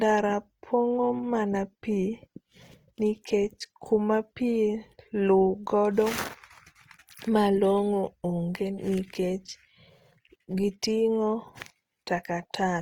ndara pong'o mana pi nikech kuma pi luw godo malong'o onge nikech giting'o takataka